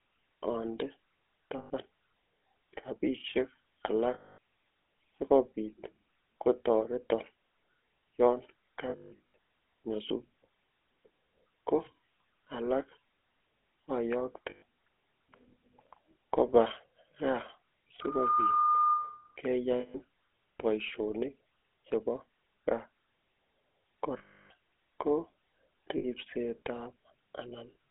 ande tapan rapishek alak asikopit kotaretan yan kapiit nyasut. Ko alak ayakte kopa gaa asikopit keyaen poishonik chepo gaa. Kora ko ripset ap anan